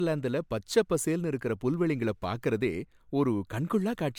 அயர்லாந்துல பச்சப்பசேல்னு இருக்குற புல்வெளிங்கள பார்க்கறதே ஒரு கண்கொள்ளாக் காட்சி